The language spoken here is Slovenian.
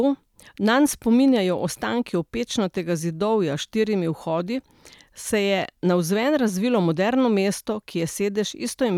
nanj spominjajo ostanki opečnatega zidovja s štirimi vhodi, se je navzven razvilo moderno mesto, ki je sedež